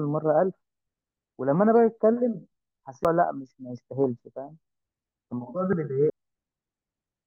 المره ولما انا باجي اتكلم حسسني لا مش ما يستاهلش فاهم الموضوع ده بيضايقني